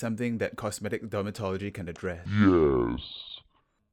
something that cosmetic dermatology can address? Yes.